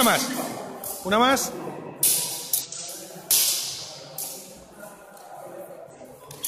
más. Una más.